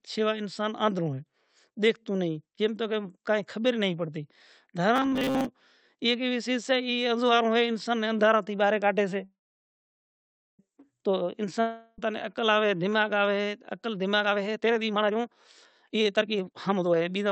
شیوائے انسان ادھروں۔ دیکھتوں نہیں۔ کیم تو کائے خبر نہیں پڑتی۔ دھرم ریوں انسان نے اندھارا تھی باھر گاڈھے سے۔ تو انسان پوتا نے عقل آوے ھے دماغ آوے ھے۔ عقل دماغ آوے ھے۔ تیرے وی ماڑاں رہیو ای ترقی ھامے جووے ھے۔ بیجا